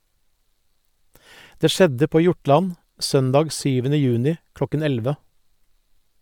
Det skjedde på Hjortland, søndag 7. juni kl. 11.